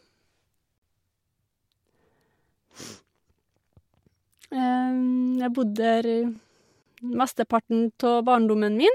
Jeg bodde der mesteparten tå barndommen min.